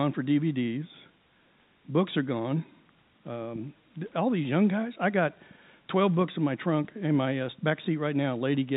for DVDs. Books are gone. Um, all these young guys, I got 12 books in my trunk in my uh, back seat right now. A lady gave